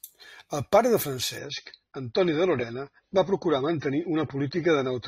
El pare de Francesc, Antoni de Lorena, va procurar mantenir una política de